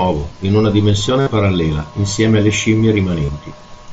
nuovo, in una dimensione parallela, insieme alle scimmie rimanenti.